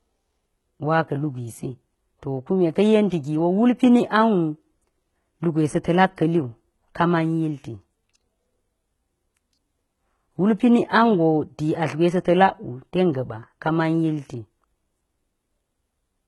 wa ka̱lu gwisi. To kume ka̱ yenti giwo kume wulpi nik anuu lugwe sa̱ ta̱ lak ka̱ li kaman yilti. Wulpi nik ango diatl gwe sa̱ talak wu ten ga̱ba ka ma̱n yilti.